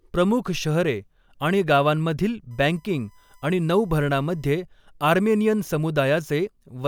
प्रमुख शहरे आणि गावांमधील बँकिंग आणि नौभरणामध्ये आर्मेनियन समुदायाचे